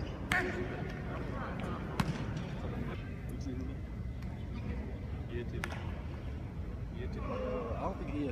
Yeah, TD. Yeah, TD. I don't think